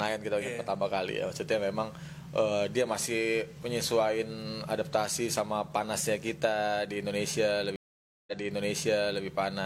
gitu yeah. pertama kali ya maksudnya memang uh, dia masih menyesuaikan adaptasi sama panasnya kita di Indonesia lebih